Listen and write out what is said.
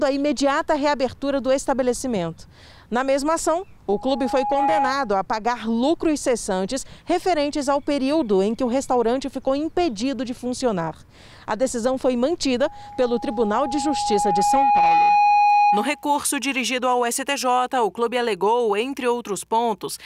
a imediata reabertura do estabelecimento. Na mesma ação, o clube foi condenado a pagar lucros cessantes referentes ao período em que o restaurante ficou impedido de funcionar. A decisão foi mantida pelo Tribunal de Justiça de São Paulo. No recurso dirigido ao STJ, o clube alegou, entre outros pontos,